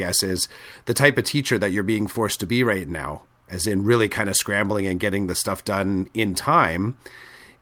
guess, is the type of teacher that you're being forced to be right now, as in really kind of scrambling and getting the stuff done in time,